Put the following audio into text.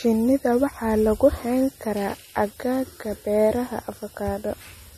Shinnida waxa lagu hayn karaa aagagga beeraha avocado.